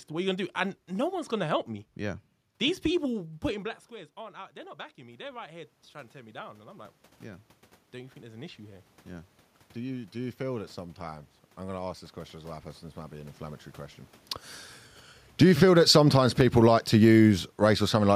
What are you gonna do? And no one's gonna help me. Yeah. These people putting black squares aren't out. They're not backing me. They're right here trying to tear me down, and I'm like, yeah. Don't you think there's an issue here? Yeah. Do you do you feel that sometimes? I'm gonna ask this question as well. This might be an inflammatory question. Do you feel that sometimes people like to use race or something like